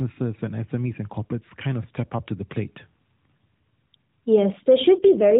businesses and SMEs and corporates kind of step up to the plate? Yes, there should be very